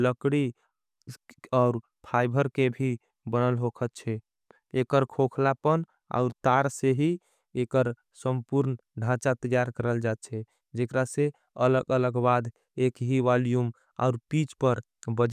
लकडी और फाइबर के भी बनल होकर छे एकर खोखलापन। और तार से ही एकर सम्पूर्ण धाचा त्यार करल जाथ छे जेकरा। से अलग अलग वाद एक ही वाल्यूम और पीज पर बजत।